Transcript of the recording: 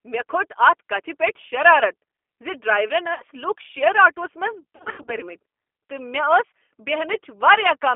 مےٚ کھوٚت اتھ کتھ پیٹھ شرارت زِ ڈرایورن ٲسۍ لوٗکھ شیر آٹووس منز پورٕ بٔرمٕتۍ تہٕ مےٚ ٲس بیہنچ واریاہ کم